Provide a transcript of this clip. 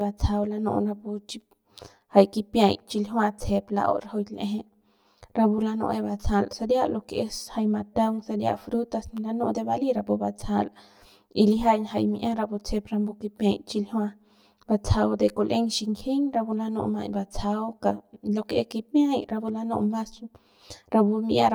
batsajau lanu'u napu chi jay kipiay chiljiua la'u rajuik tsejep rapu lanu es batsajal saria jay mataung saria frutas lanu'u de vali rapu batsajal y lijiañ jay mi'ia rapu tsejep kipiay chiljiua batsajau de kul'eng xinjing rapu lanu'u maiñ batsajau lo que es kipiay rapu lanu'u mas rapu mi'ia